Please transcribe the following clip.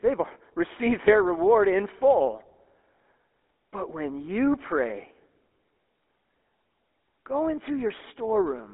they've received their reward in full. But when you pray, go into your storeroom